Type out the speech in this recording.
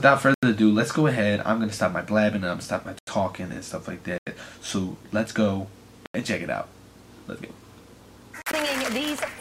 without further ado, let's go ahead. I'm going to stop my blabbing and I'm stop my talking and stuff like that. So let's go and check it out. Let's go. Singing these